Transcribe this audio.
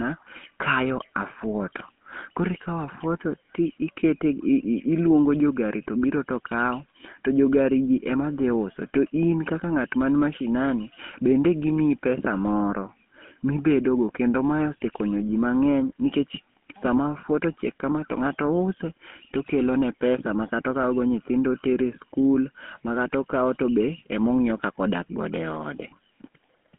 kayo afuoto. Koro ikao afuoto tikete, iluongojo gari to biro to kao, to jo gari gi ema dhi uso to in kaka ngat mani mashinani bende gimiyi pesa[sc] moro ma ibedo go kendo ma osekonyo jii mangen nikech sama afuoto ochiek kama to ngato use tokelo ne pesa kata okao go nyithindo otere skul matokao tobe ema ongiyo kaka odak godo e ode